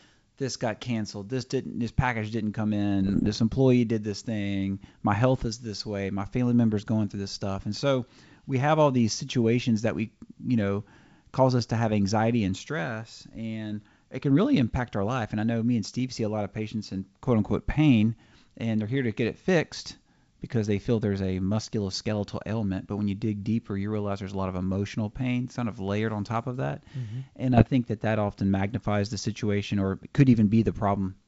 this got canceled. This didn't. This package didn't come in. This employee did this thing. My health is this way. My family member's going through this stuff, and so we have all these situations that we, you know, cause us to have anxiety and stress, and it can really impact our life. And I know me and Steve see a lot of patients in quote unquote pain, and they're here to get it fixed because they feel there's a musculoskeletal ailment. But when you dig deeper, you realize there's a lot of emotional pain, kind of layered on top of that. Mm-hmm. And I think that that often magnifies the situation or could even be the problem